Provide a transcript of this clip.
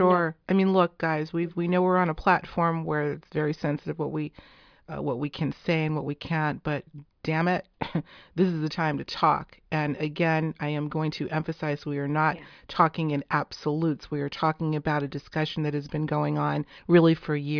sure. Yeah. I mean, look, guys, we we know we're on a platform where it's very sensitive what we uh, what we can say and what we can't, but damn it, this is the time to talk. And again, I am going to emphasize we are not yeah. talking in absolutes. We are talking about a discussion that has been going on really for